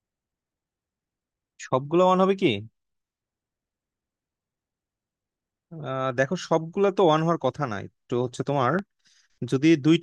সবগুলো ওয়ান হবে কি আহ, দেখো সবগুলা তো ওয়ান হওয়ার কথা না একটু হচ্ছে তোমার যদি